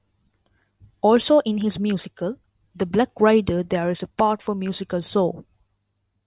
Also in his musical The Black Rider there is a part for musical saw.